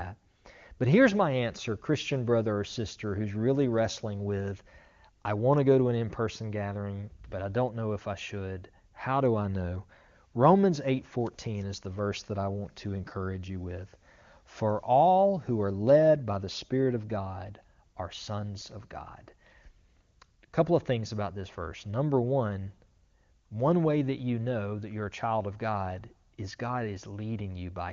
that. But here's my answer, Christian brother or sister who's really wrestling with I want to go to an in person gathering, but I don't know if I should. How do I know? Romans 8:14 is the verse that I want to encourage you with. For all who are led by the Spirit of God are sons of God. A couple of things about this verse. Number 1, one way that you know that you're a child of God is God is leading you by